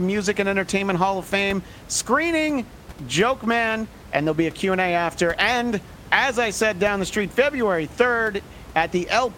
Music and Entertainment Hall of Fame screening Joke Man, and there'll be a Q&A after. And as I said down the street, February 3rd at the El